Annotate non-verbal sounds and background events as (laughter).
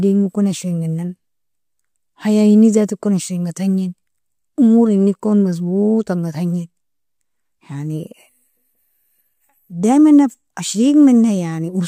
wildingo kon ashringinan, hayaini zati kon ashringa tagnin, umurini kon mazbutanga tagnin, yani (hesitation) daimana ashrig menay yani uska